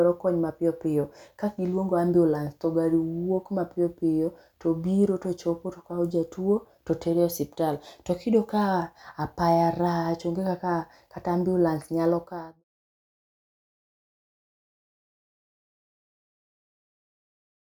kony mapiyo piyo, ka giluongo ambiulens to gari wuok mapiyo piyo. To biro to chopo to kawo jatuo, to tero e osiptal. To ka iyudo ka apaya rach, onge kata kaka ambiulens nyalo kadho, onge nyamburko moro amora manyalo kadho kanyo, kata jowuoth bende bedonigi